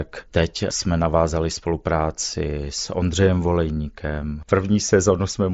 Teď jsme navázali spolupráci s Ondřejem Volejníkem. První sezónu jsme